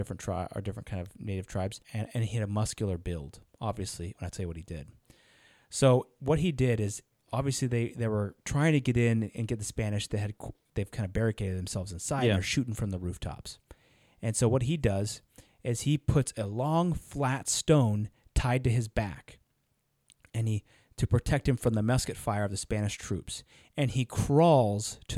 different tri- are different kind of native tribes, and, and he had a muscular build. Obviously, when I tell you what he did. So what he did is obviously they, they were trying to get in and get the Spanish. They had they've kind of barricaded themselves inside. Yeah. They're shooting from the rooftops. And so what he does is he puts a long flat stone tied to his back, and he to protect him from the musket fire of the Spanish troops. And he crawls to